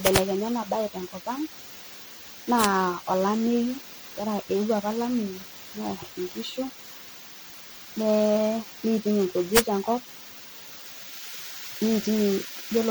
ena bae te nkop ang naa olameyu. Eeuo apa olameyu near nkishu neiting nkujit tenkop, neiting yiolo